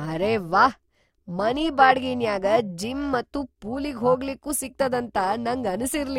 ಅರೆ ವಾಹ್, ಮನಿ ಬಾಡ್ಗಿನ್ಯಾಗ ಜಿಮ್‌ ಮತ್ತ ಪೂಲಿಗ್‌ ಹೋಗ್ಲಿಕ್ಕೂ ಸಿಗ್ತದಂತ ನಂಗ ಅನಸಿರ್ಲಿಲ್ಲಾ.